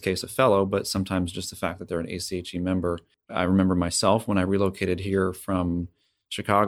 case, a fellow, but sometimes just the fact that they're an ACHE member. I remember myself when I relocated here from Chicago.